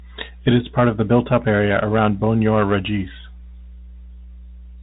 It is part of the built-up area around Bognor Regis.